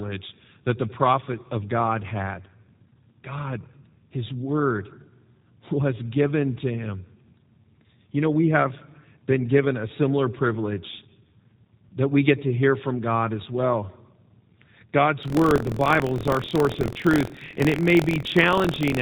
privilege that the prophet of God had. God, his word, was given to him. You know, we have been given a similar privilege that we get to hear from God as well. God's Word, the Bible, is our source of truth, and it may be challenging